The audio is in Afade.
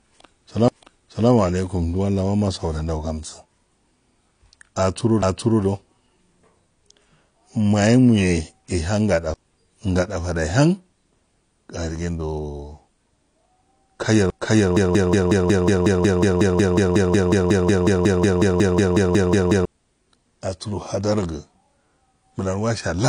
Sallamu allaikum duwan lawan masauda ndau gamsi asiradu mainmuyo ehan gadafa ngadafa da ehan gu adigen do kayalwasi asirohadorogi blonda uwu si a